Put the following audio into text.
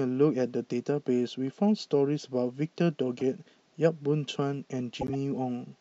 a look at the database we found stories about Victor Doggett Yap Boon Chuan and Jimmy Ong